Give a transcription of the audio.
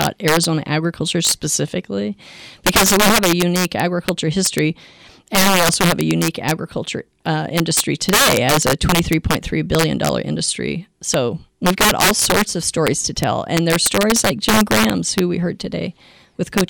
Arizona agriculture specifically, because we have a unique agriculture history. And we also have a unique agriculture uh, industry today as a $23.3 billion industry. So we've got all sorts of stories to tell. And there's stories like Jim Graham's, who we heard today, with Cochise